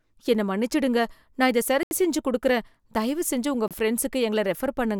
என்ன மன்னிச்சிடுங்க நான் இத சரிசெஞ்சு குடுக்குறேன். தயவுசெஞ்சு உங்க ஃப்ரெண்ட்சுக்கு எங்கள ரெஃபர் பண்ணுங்க.